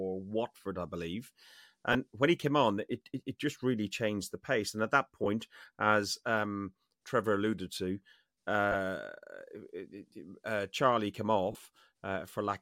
Watford, I believe. And when he came on, it, it, it just really changed the pace. And at that point, as um, Trevor alluded to, uh, uh, Charlie come off uh, for